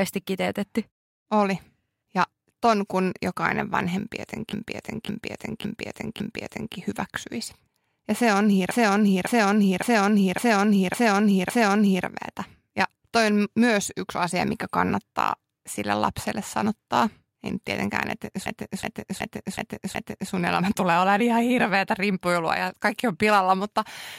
upeasti kiteytetty? Oli ton, kun jokainen vanhempi jotenkin hyväksyisi. Ja se on hirveätä. Ja toi on myös yksi asia, mikä kannattaa sille lapselle sanottaa. Ei nyt tietenkään, että sun elämä tulee olemaan ihan hirveätä rimpuilua ja kaikki on pilalla, mutta,